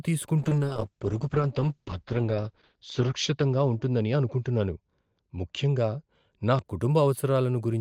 తీసుకుంటున్న పొరుగు ప్రాంతం భద్రంగా, సురక్షితంగా ఉంటుందని అనుకుంటున్నాను, ముఖ్యంగా నా కుటుంబ అవసరాలను